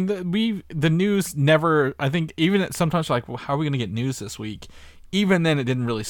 the, we the news never. I think even at sometimes like, well, how are we gonna get news this week? Even then, it didn't really